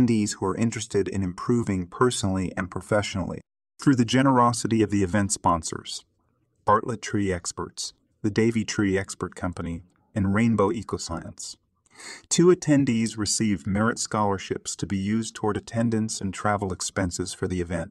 attendees who are interested in improving personally and professionally through the generosity of the event sponsors Bartlett Tree Experts, the Davey Tree Expert Company, and Rainbow Ecoscience. Two attendees receive merit scholarships to be used toward attendance and travel expenses for the event.